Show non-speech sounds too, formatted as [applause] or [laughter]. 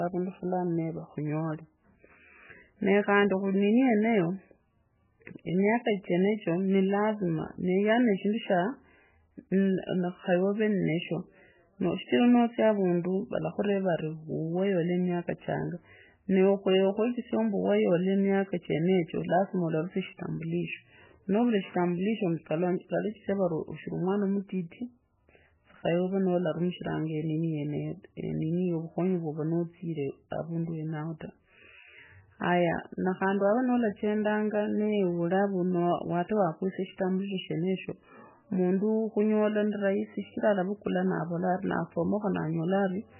havandu fulani nee vakhunyola nee khandi khunini yeneyo emiaka chenecho ni lazima yaani ne shindu shaa khaye ove masho no no shichira notsya chenecho lasima ulorasia shitambulisho noo vulashitambulisho kalechesia vari ashiri mwana mutiti si khaye avee no larumishiranga nini yeneyo [hesitation] nini vukhonyi woova no tsire avandu wenao ta nee hata wava ulochendaga ne okwisye shitambulisho shenosho mundu khoyola ni rahisi shichira alavukala navola arinasomakhona nyola ari